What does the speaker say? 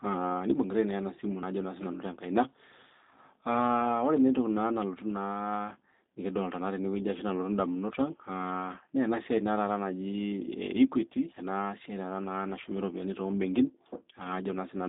naa ore entoki nalotu indamunot ang naa ena siai naa e equity ena siai naa naishoori iropiyiani too mbenkin